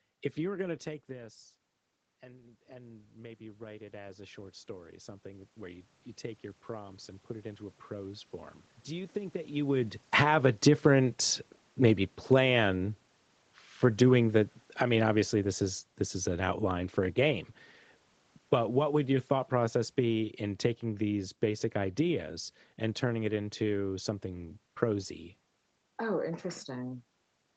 if you were gonna take this and and maybe write it as a short story something where you, you take your prompts and put it into a prose form do you think that you would have a different maybe plan for doing the i mean obviously this is this is an outline for a game but what would your thought process be in taking these basic ideas and turning it into something prosy oh interesting